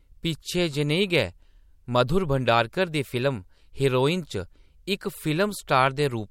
पिच्छें जनेही गै मधुर भंडारकर दी फिल्म हीरोइन च इक फिल्म स्टार दे